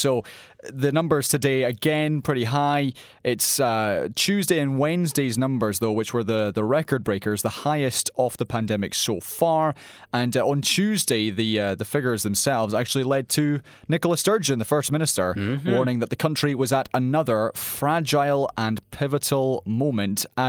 So the numbers today again pretty high. It's uh, Tuesday Tuesday and Wednesday's numbers, though, which were the, the record breakers, the highest of the pandemic so far. And uh, on Tuesday, the uh, the figures themselves actually led to Nicola Sturgeon, the First Minister, mm-hmm. warning that the country was at another fragile and pivotal moment,